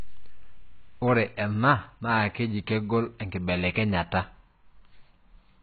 Ore ena na keji kegol enkibelekenyata.